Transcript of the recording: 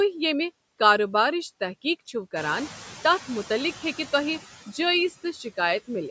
یٔمہِ کارٕبارٕچ تحقیق چھِو کران تتھ مُطلِق ہیکہِ تۄہہِ جٲیزٕ تہٕ شِکایَت